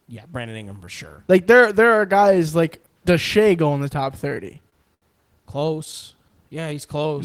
Yeah, Brandon Ingram for sure. Like there there are guys like does Shai go in the top thirty? Close. Yeah, he's close.